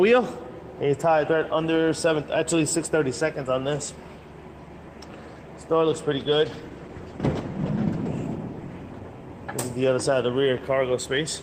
wheel, and you tie it right under seventh, actually 630 seconds on this. This door looks pretty good. This is the other side of the rear cargo space.